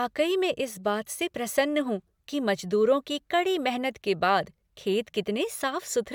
वाकई में इस बात से प्रसन्न हूँ कि मज़दूरों की कड़ी मेहनत के बाद खेत कितने साफ़ सुथरे